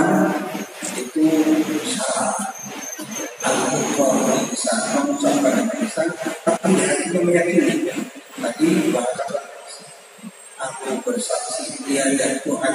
itu syarat lisan mengucapkan dengan lisan tapi hatinya meyakini tadi bahasa aku bersaksi tiada Tuhan